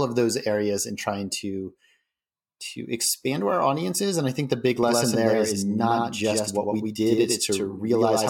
of those areas and trying to to expand where our audience is. And I think the big lesson there is not just what we did, it's to realize how